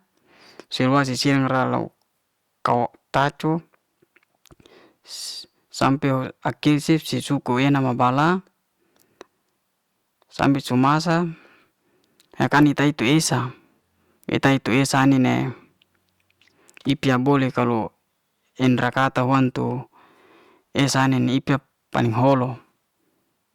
se wa'sisian raralau kau tak- cu sampe ak ke'se cef aku wene na bala sampe su masa na ka kai'ta tu ni'esa. eta itu esa ani'ne ipi'ya boleh kalo endra'kata huan tu esa ne ip'ta paling holo.